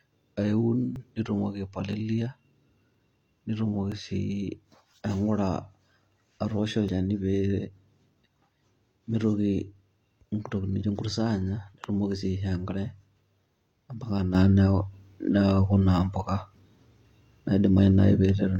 aiun nitumoki aipalilia, nitumoki aing'ura, niosh olchani mitoki inkurt aanya nintoki sii aisho enkare, neuku naa impuka naidimayu naai pee iteruni